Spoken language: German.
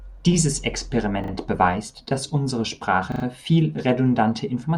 Dieses Experiment beweist, dass unsere Sprache viel redundante